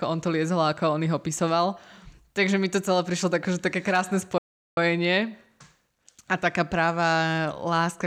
ako on to liezol a ako on ich opisoval. Takže mi to celé prišlo tak, že také krásne spojenie a taká práva láska